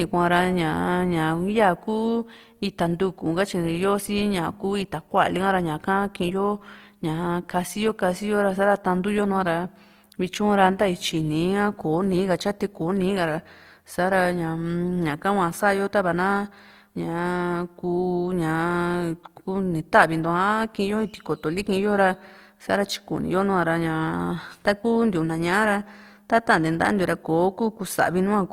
nukua ra ñaa ya yio kuu itaa tuku kachi yuvasii ya kui ita kualika ra aka kiyo, yaja kasio, kasio ra saara tatuyo nujua ra vichu ra taichi niji kaa a koo niji kaa, chia ta koo niji kara saara ñia, yaka kua saayo tavana ñaa kuu ñaa kuni tavintu a kuyo i'i tikotoli kiiyo ra saara chikuniyo nujua ra yaa taku ntiu naa ña'a ra, ta tantia ntantu ra koku savi nujua ra